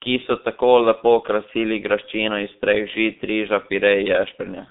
Ki so tako lepo krasili graščino iz treh žit, riža, pire in ješprenja.